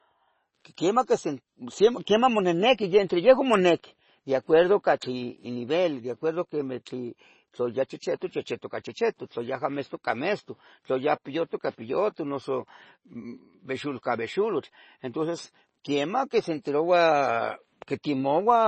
quiemah quisent, quiemah monehniquih entre yehua monequih de acuerdo catli inivel de acuerdo quemeh tli, tla yeh chechetu chechetu ca chechetu, tla yaha mestu ca mestu, tla yeh piyutoh ca piyutoh, noso behxulotl ca behxulotl entonces quiemah quisentiroua quitemoua,